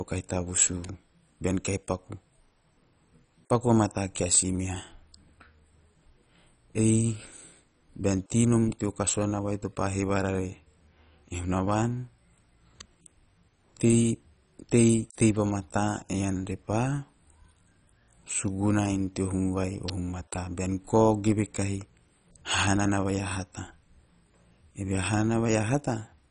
kahi tavusu u bean kahi paku, paku vamata kia si meha ei bean teinom teo kasuana vai topa he varara e hunavan tei - tei vamata ean re pa suguna ean teo hum vai o hum mata bean kao geve a honana vai a hata. Eve a hanana vai a mata